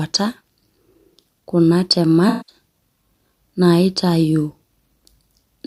kuna temat naitayu